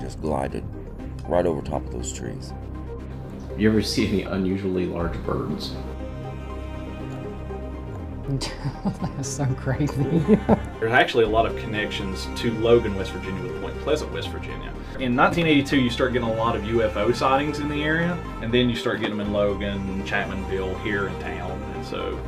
just glided right over top of those trees. You ever see any unusually large birds? That's so crazy. There's actually a lot of connections to Logan, West Virginia, with Point Pleasant, West Virginia. In 1982, you start getting a lot of UFO sightings in the area, and then you start getting them in Logan, Chapmanville, here in town, and so